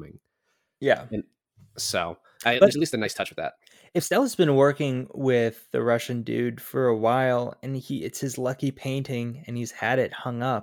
Yeah. And so I, but, there's at least a nice touch with that. If Stella's been working with the Russian dude for a while and he it's his lucky painting and he's had it hung up,